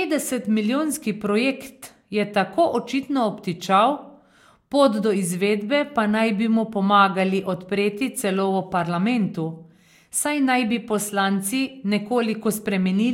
Petdesetmilijonski projekt je tako očitno obtičal, pot do izvedbe pa naj bi mu pomagali odpreti celo v parlamentu, saj naj bi poslanci nekoliko spremenili